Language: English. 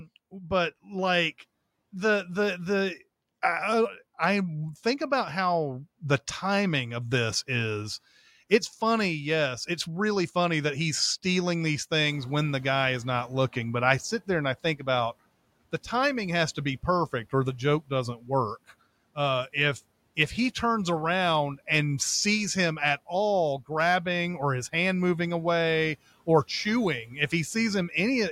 but like the the the. I think about how the timing of this is it's funny, yes. It's really funny that he's stealing these things when the guy is not looking. But I sit there and I think about the timing has to be perfect or the joke doesn't work. Uh, if if he turns around and sees him at all grabbing or his hand moving away or chewing, if he sees him any